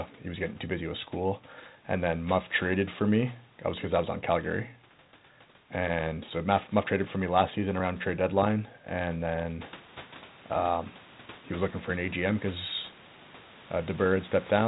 he was getting too busy with school and then Muff traded for me. That was because I was on Calgary. And so Muff, Muff traded for me last season around trade deadline. And then um, he was looking for an AGM because uh, DeBurr had stepped down.